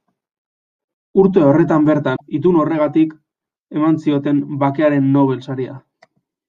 Urte horretan bertan, itun horregatik eman zioten Bakearen Nobel Saria.